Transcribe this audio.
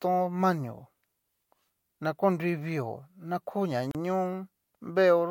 manio, na ko nrui vio, na ko naño'o veoyó,